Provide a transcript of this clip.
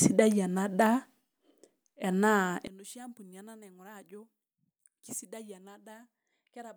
nainguraa endaa enoshi ampuni naing'uraa ajo keisidai ena daa ketabayie